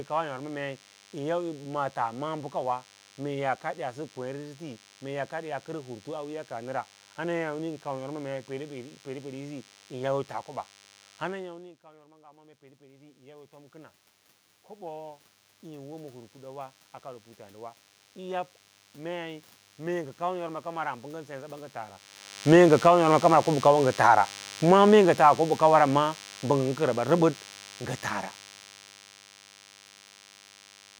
yi kawa yor ma mee’ yi yau yil ma’a bəkawa a kad ya sək kivěl resí mee yi kad yaa hurtu a kaani la yana yâmmi yu̍ kau yôrma ngawa mas pedepede isi yi laã kobas hana yàmni yí yau yi me ya kau yôma pedepede ꞌisi yím yau yi tom kənaa kobo yin wo ma hur kudawa a puttǎǎ ɗiwa yi yab mee mee kau yǒma kama ra pə ngən sen sə ba ngə taara mee ngə kau yəma kama ra kobo ngəɗaara kura mee ngə tas kobo kawa na ma mbə ngən kərəəba ngə taara.